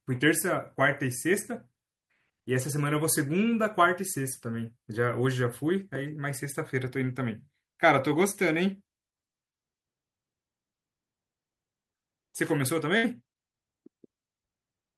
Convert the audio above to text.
fui terça, quarta e sexta. E essa semana eu vou segunda, quarta e sexta também. Já, hoje já fui, aí mais sexta-feira eu tô indo também. Cara, tô gostando, hein? Você começou também?